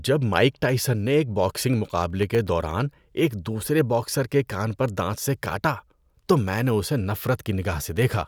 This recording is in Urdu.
جب مائیک ٹائسن نے ایک باکسنگ مقابلے کے دوران ایک دوسرے باکسر کے کان پر دانت سے کاٹا تو میں نے اسے نفرت کی نگاہ سے دیکھا۔